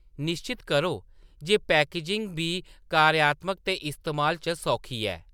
निश्चत करो जे पैकेजिंग बी कार्यात्मक ते इस्तेमाल च सौखी ऐ।